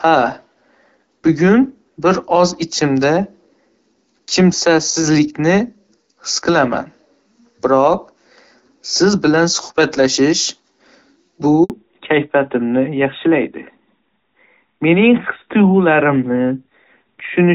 Ha, bugun bir oz ichimda kimsasizlikni his qilaman. Biroq, siz bilan suhbatlashish bu kayfiyatimni yaxshilaydi. Mening his-tuyg'ularimni